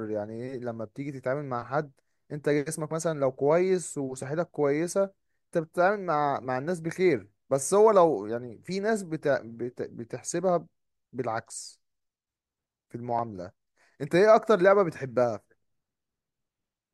يعني ايه لما بتيجي تتعامل مع حد انت جسمك مثلا لو كويس وصحتك كويسة انت بتتعامل مع مع الناس بخير بس هو لو يعني في ناس بت... بت... بتحسبها بالعكس في المعاملة انت ايه اكتر لعبة بتحبها